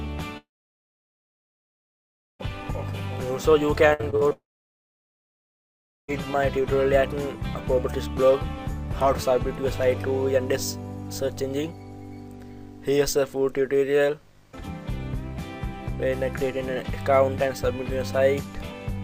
So you can go read my tutorial at uh, properties blog how to submit your site to Yandex search engine here's a full tutorial when I create an account and submit your site